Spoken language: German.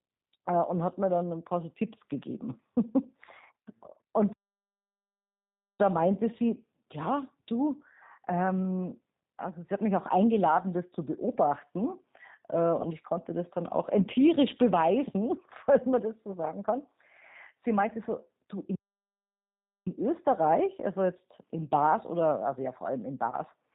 äh, und hat mir dann ein paar so Tipps gegeben. Und da meinte sie, ja, du, ähm, also sie hat mich auch eingeladen, das zu beobachten. Äh, und ich konnte das dann auch empirisch beweisen, falls man das so sagen kann. Sie meinte so, du, in Österreich, also jetzt in Bars oder, also ja, vor allem in Bars,